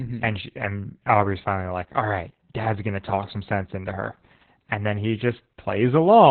mm-hmm. and she, and Aubrey's finally like, "All right, Dad's gonna talk some sense into her," and then he just plays along,